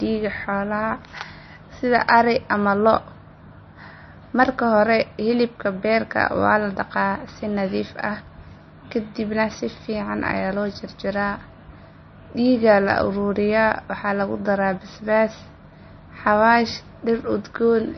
dhiigga xoolaha sida ari ama lo'. Marka hore hilibka iyo beerka waa la dhaqaa si nadiif ah kadibna si fiican ayaa loo jarjaraa. Dhiigga la ururiyay waxaa lagu daraa basbaas, xawaash, dhir udgoon